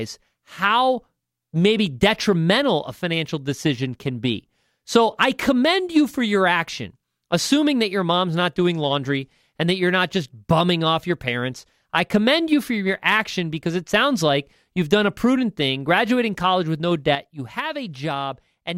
how maybe detrimental a financial decision can be. So I commend you for your action, assuming that your mom's not doing laundry and that you're not just bumming off your parents. I commend you for your action because it sounds like you've done a prudent thing, graduating college with no debt, you have a job, and